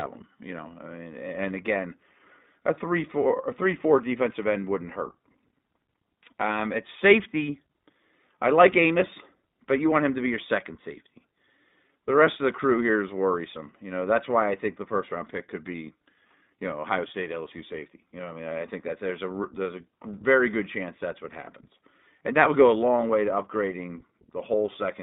him. You know, I mean, and again, a three four a three four defensive end wouldn't hurt. Um, at safety, I like Amos but you want him to be your second safety. The rest of the crew here is worrisome. You know, that's why I think the first round pick could be, you know, Ohio State LSU safety. You know, I mean, I think that's there's a there's a very good chance that's what happens, and that would go a long way to upgrading the whole